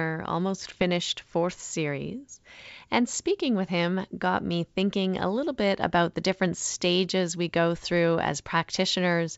almost finished fourth series. And speaking with him got me thinking a little bit about the different stages we go through as practitioners,